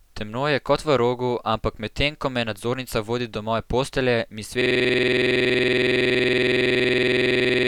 Temno je kot v rogu, ampak medtem ko me nadzornica vodi do moje postelje, mi sveti